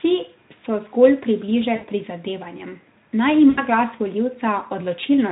Vsi so zgolj približek prizadevanjem, naj ima glas volivca odločilno